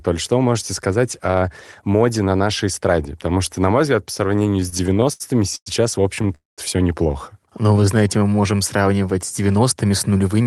Толь, что вы можете сказать о моде на нашей эстраде? Потому что, на мой взгляд, по сравнению с 90-ми, сейчас, в общем-то, все неплохо. Но вы знаете, мы можем сравнивать с 90-ми, с нулевыми.